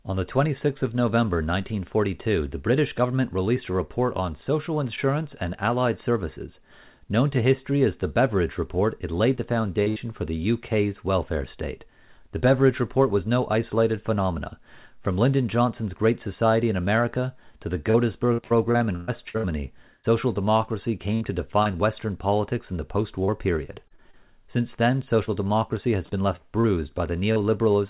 On the 26th of November 1942, the British government released a report on social insurance and allied services. Known to history as the Beveridge Report, it laid the foundation for the UK's welfare state. The Beveridge Report was no isolated phenomena. From Lyndon Johnson's Great Society in America to the Godesberg Program in West Germany, social democracy came to define Western politics in the post war period. Since then, social democracy has been left bruised by the neoliberalism